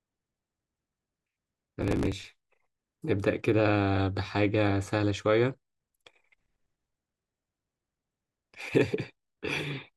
تمام ماشي نبدا كده بحاجه سهله شويه